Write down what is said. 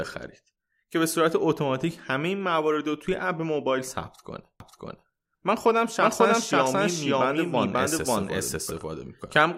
بخرید که به صورت اتوماتیک همه این موارد رو توی اپ موبایل ثبت کنه. من خودم شخصا شیامی میبند وان اس استفاده میکنم کم